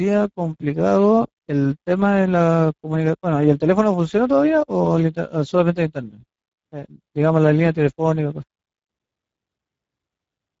complicado el tema de la comunicación. Bueno, ¿y el teléfono funciona todavía o el inter- o solamente el internet? Eh, digamos la línea telefónica.